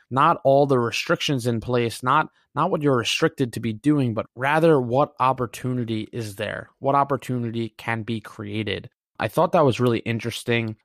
not all the restrictions in place, not not what you're restricted to be doing, but rather what opportunity is there? What opportunity can be created? I thought that was really interesting.